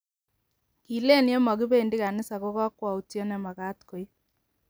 Kilen ye makibendi kanisa ko kakwautiet ne magat koib.